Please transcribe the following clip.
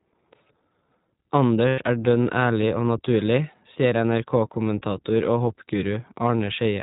Anders er dønn ærlig og naturlig , sier NRK-kommentator og hoppguru Arne Scheie.